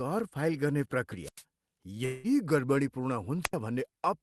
कर फाइल गर्ने प्रक्रिया गडबडीपूर्ण हुन्छ भन्ने